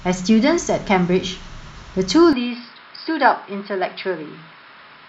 as students at Cambridge the two Lees stood out intellectually